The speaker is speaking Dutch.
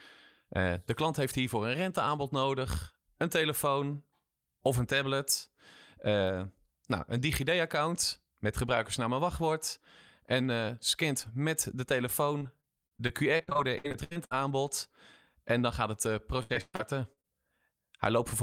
de klant heeft hiervoor een renteaanbod nodig, een telefoon of een tablet. Eh, nou, een DigiD-account met gebruikersnaam en wachtwoord. En eh, scant met de telefoon de QR-code in het renteaanbod. En dan gaat het eh, proces starten. Hij loopt